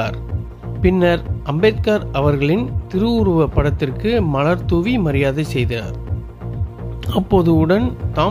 பின்னர் அம்பேத்கர் அவர்களின் திருவுருவ படத்திற்கு மலர் தூவி மரியாதை செய்தார் அப்போது உடன்